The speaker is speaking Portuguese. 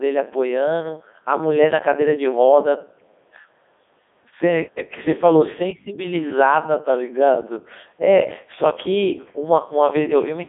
dele apoiando, a mulher na cadeira de roda, Cê- é que você falou sensibilizada, tá ligado? É, só que uma, uma vez eu vi uma